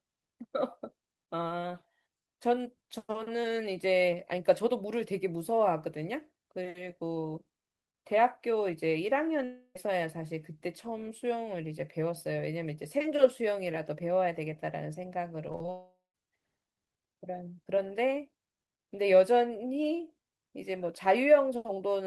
아, 전, 저는 이제, 아니, 그러니까 저도 물을 되게 무서워하거든요. 그리고 대학교 이제 1학년이 돼서야 사실 그때 처음 수영을 이제 배웠어요. 왜냐면 이제 생존 수영이라도 배워야 되겠다라는 생각으로. 그런, 그런데, 근데 여전히 이제 뭐 자유형 정도는